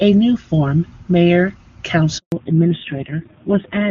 A new form, mayor-council-administrator, was added.